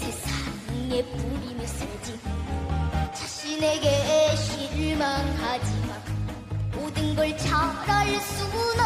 세상에 뿌리며 살지. 자신에게 실망하지 만 모든 걸 잘할 는